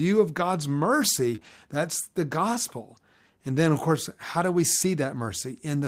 view of God's mercy, that's the gospel. And then, of course, how do we see that mercy in the